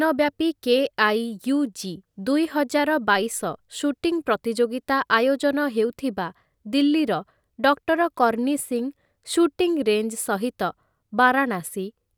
ବ୍ୟାପି କେ.ଆଇ.ୟୁ.ଜି. ଦୁଇହଜାର ବାଇଶ ସୁଟିଙ୍ଗ୍ ପ୍ରତିଯୋଗିତା ଆୟୋଜନ ହେଉଥିବା ଦିଲ୍ଲୀର doctor Karni Singh shooting range ସହିତ ବାରାଣାସୀ,